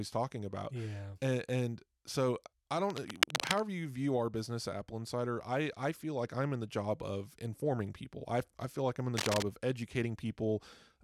he's talking about. Yeah. and, and so I don't, however you view our business Apple Insider, I, I feel like I'm in the job of informing people. I, I feel like I'm in the job of educating people